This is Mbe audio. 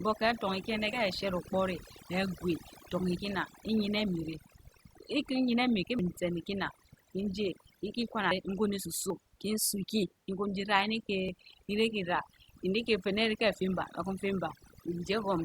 but keh horn ikii eneh keh chiereh okpor reh, egwowii torn ikii nnaan, iyinemii keh. ikii yinemii kehmia tse ikii nnaan kinjie ikii kwana reh, nkun jii tsiso. kin tso ikii, nkun jii ra inikeh ireh rii rah ini keh fah neh erehkeh feh nbam, ekun feh nbam ijie form